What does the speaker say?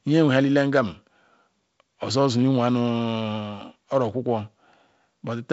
nyeweyalile ozor zuli nwoh-a nu oro-okuko but